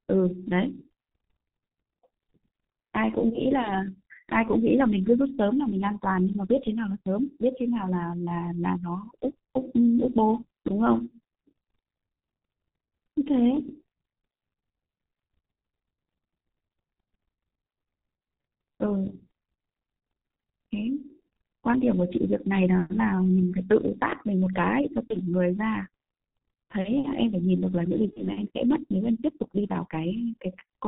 ừ đấy ai cũng nghĩ là ai cũng nghĩ là mình cứ rút sớm là mình an toàn nhưng mà biết thế nào là sớm biết thế nào là là là nó úp úp úp bô đúng không như thế ừ thế quan điểm của chị việc này đó là mình phải tự tát mình một cái cho người ra thấy em phải nhìn được là những cái mà em sẽ mất nếu em tiếp tục đi vào cái cái